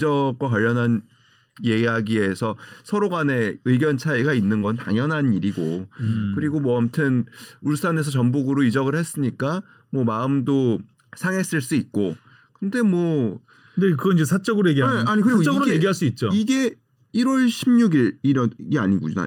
이적과 관련한 이야기에서 서로 간에 의견 차이가 있는 건 당연한 일이고 음. 그리고 뭐 아무튼 울산에서 전북으로 이적을 했으니까 뭐 마음도 상했을 수 있고 근데 뭐 근데 그건 이제 사적으로 얘기하면 아니, 아니 그리고 사적으로 이게, 얘기할 수 있죠. 이게 1월 16일 이런 게 아니구나.